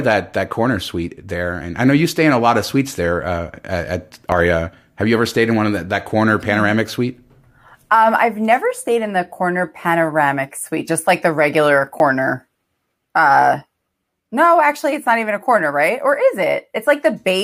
that that corner suite there, and I know you stay in a lot of suites there uh, at, at Aria. Have you ever stayed in one of the, that corner panoramic suite? Um, I've never stayed in the corner panoramic suite, just like the regular corner. Uh, no, actually, it's not even a corner, right? Or is it? It's like the